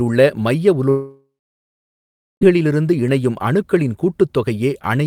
உள்ள மைய உலோக ஈனிகளிலிருந்து இணையும் அணுக்களின் கூட்டுத்தொகையே